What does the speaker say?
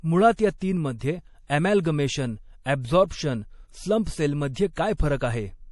मुळात या तीनमध्ये ॲमॅलगमेशन ॲबझॉरप्शन स्लंप सेलमध्ये काय फरक आहे?